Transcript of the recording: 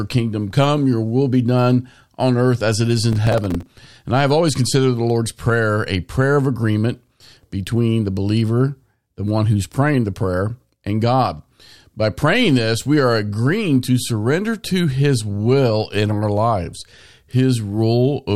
kingdom come, your will be done on earth as it is in heaven. And I have always considered the Lord's Prayer a prayer of agreement between the believer, the one who's praying the prayer, and God. By praying this, we are agreeing to surrender to His will in our lives, His rule